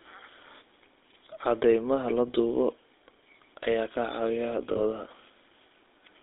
Cadeymaha la duubo ayaa ka caawiya doodaha.